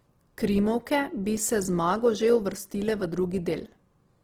Krimovke bi se z zmago že uvrstile v drugi del.